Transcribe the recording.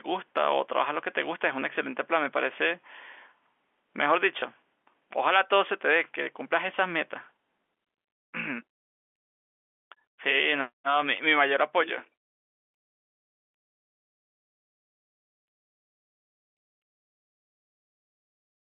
gusta o trabajar lo que te gusta es un excelente plan, me parece. Mejor dicho, ojalá todo se te dé, que cumplas esas metas. Sí, no, no, mi mi mayor apoyo.